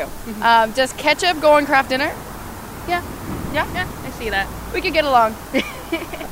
Mm-hmm. Um, does ketchup go on Kraft Dinner? Yeah. Yeah? Yeah, I see that. We could get along.